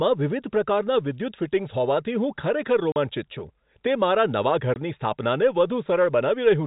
વિવિધ પ્રકારનાં વિદ્યુત ફિટિંગ્સ હોવાથી હું ખરેખર રોમાંચિત છું. તે મારા નવા ઘરની સ્થાપનાને વધુ સરળ બનાવી રહ્યું